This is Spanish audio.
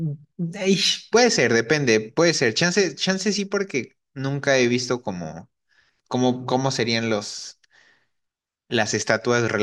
ey, puede ser, depende, puede ser. Chance, chance sí, porque nunca he visto cómo cómo, cómo serían los, las estatuas